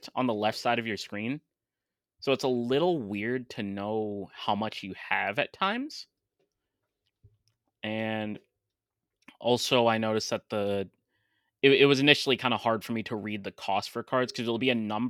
on the left side of your screen, so it's a little weird to know how much you have at times. And also, I noticed that the it, it, was initially kind of hard for me to read the cost for cards because it'll be a number